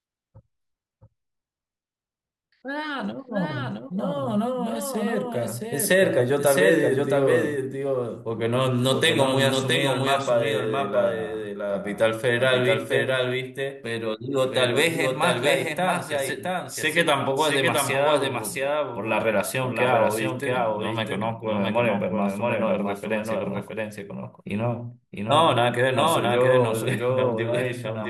Ah, no, no, no, es cerca, es cerca. Yo tal vez eh, digo, porque no, no tengo muy asumido el mapa de, de la capital federal, ¿viste? Pero digo, tal vez es más la distancia. Sé, sé que tampoco es demasiada por, por- por la relación que hago, ¿viste? No, no me conozco de memoria, pero más o menos de referencia conozco. Y no, no, nada que ver, no soy yo. La última